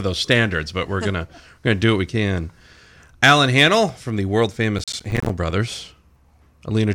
those standards, but we're gonna we're gonna do what we can. Alan Hahnel from the world famous Hahnel brothers, Alina